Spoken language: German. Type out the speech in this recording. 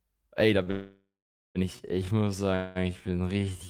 Ey, da bin ich, ich muss sagen, ich bin richtig gehypt darauf.